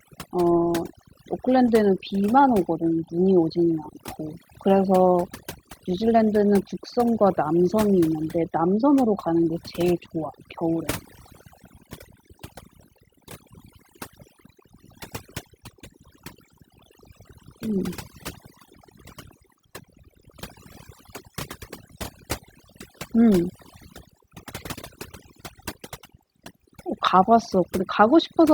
어, 오클랜드에는 비만 오거든. 눈이 오지는 않고. 그래서 뉴질랜드는 북섬과 남섬이 있는데 남섬으로 가는 게 제일 좋아, 겨울에는. 음. 음. 어, 가봤어. 근데 가고 싶어서